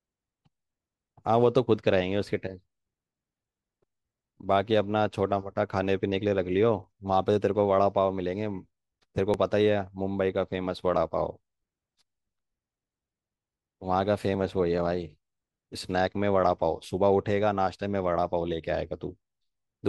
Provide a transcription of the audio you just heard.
हाँ वो तो खुद कराएंगे उसके टाइम बाकी अपना छोटा मोटा खाने पीने के लिए रख लियो वहाँ पे तो तेरे को वड़ा पाव मिलेंगे तेरे को पता ही है मुंबई का फेमस वड़ा पाव वहाँ का फेमस वही है भाई स्नैक में वड़ा पाव सुबह उठेगा नाश्ते में वड़ा पाव लेके आएगा तू